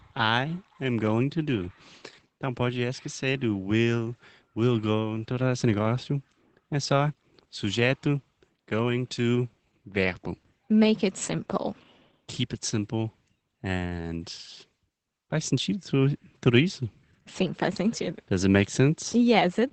I am going to do. Então pode esquecer do will, will go, todo esse negócio. É só sujeito, going to, verbo. Make it simple. Keep it simple. And faz sentido tudo isso? Sim, faz sentido. Does it make sense? Yes, it